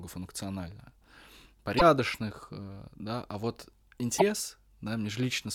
функционально, порядочных, э, да, а вот интерес, да, межличностное